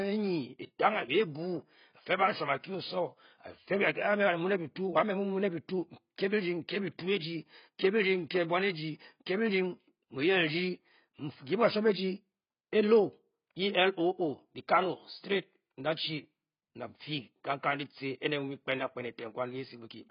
nyeni fe ban shum okei obowor wa nne u li lafu eloo. E-L-OO kano staringht enda cho nda fa